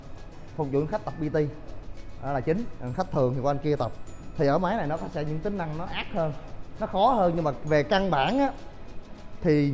phục vụ những khách tập PT đó là chính khách thường thì qua anh kia tập thì ở máy này nó sẽ những tính năng nó ác hơn nó khó hơn nhưng mà về căn bản á thì